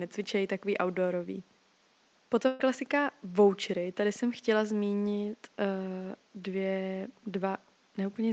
necvičejí, takový outdoorový. Potom klasika vouchery. Tady jsem chtěla zmínit uh, dvě, dva, neúplně